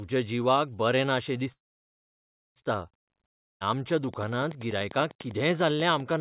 तुज्या जिवाक बरें ना शें दिसता आमच्या दुकानांत गिरायकांक कितेंय जाल्लें आमकां नाका.